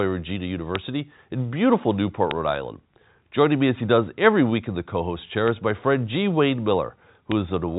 Regina University in beautiful Newport, Rhode Island. Joining me as he does every week in the co host chair is my friend G. Wayne Miller, who is an